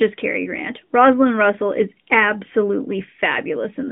just Cary Grant. Rosalind Russell is absolutely fabulous in this